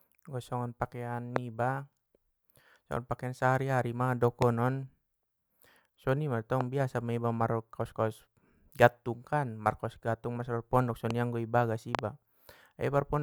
Anggo songon pakean ni iba dot pakean sehari hari ma dokonon, songoni mantong biasa mei iba mar kaos kaos gattung kan! Marsalaor pondok anggo i baggas iba, te manombo